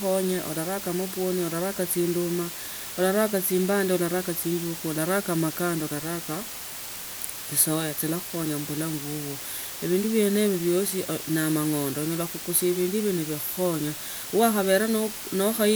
mikhonyo ularaka amapwoni ularaka chinduma abaraka chimbandu ularaka chinjugu ularaka makanda ularaka chisoya chilakhu khunya khubulamu bubwo, bindu bione ibo ne amangondo linyala uhukuria bindu ibo nebikhukhonya wakhabele nekhokwa